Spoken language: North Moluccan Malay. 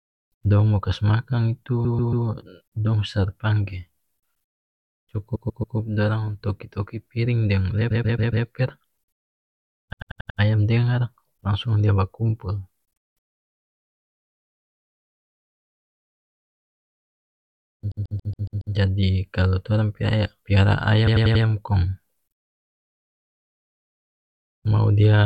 dong mo kase makang itu dong pangge cukup dorang toki toki piring deng leper ayam dengar langsung dia bakumpul jadi kalu torang piara ayam kong mau dia